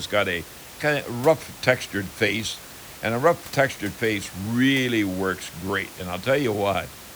got a kind of rough textured face, and a rough textured face really works great. And I'll tell you why